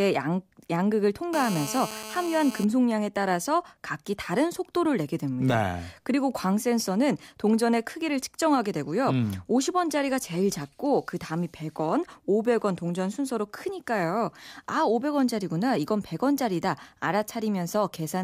양, 양극을 통과하면서 함유한 금속량에 따라서 각기 다른 속도를 내게 됩니다. 네. 그리고 광 센서는 동전의 크기를 측정하게 되고요. 음. 50원짜리가 제일 작고 그 다음이 100원, 500원 동전 순서로 크니까요. 아, 500원짜리구나. 이건 100원짜리다. 알아차리면서 계산을